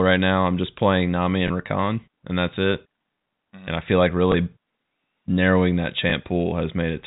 right now. I'm just playing Nami and Rakan, and that's it. Mm-hmm. And I feel like really narrowing that champ pool has made it